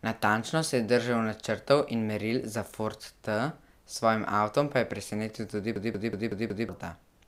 Natančno se je držal načrtov in meril za Ford T, s svojim avtom pa je presenetil tudi Forda.